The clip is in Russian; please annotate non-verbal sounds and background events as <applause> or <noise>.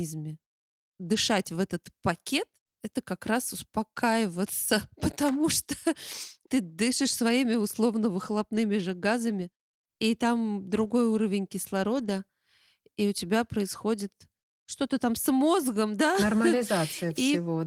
организме. Дышать в этот пакет – это как раз успокаиваться, <laughs> потому что ты дышишь своими условно выхлопными же газами, и там другой уровень кислорода, и у тебя происходит что-то там с мозгом, да? Нормализация <laughs> и всего,